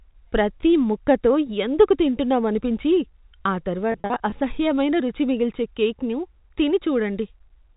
ప్రతి ముక్కతో ఎందుకు తింటున్నాం అనిపించి, ఆ తర్వాత అసహ్యమైన రుచి మిగిల్చే కేక్ను తిని చూడండి